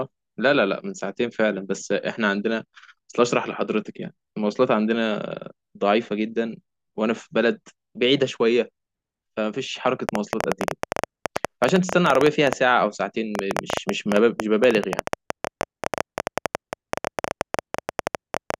اه لا لا لا من ساعتين فعلا بس احنا عندنا اصل اشرح لحضرتك يعني المواصلات عندنا ضعيفة جدا وانا في بلد بعيدة شوية فمفيش حركة مواصلات قد كده عشان تستنى عربية فيها ساعة او ساعتين م- مش مش مب- مش ببالغ يعني